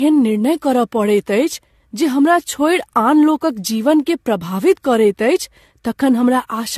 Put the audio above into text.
एहन निर्णय करय पड़ैत अछि जे हमरा छोड़ि आन लोकक जीवनकेँ प्रभावित करैत अछि तखन हमरा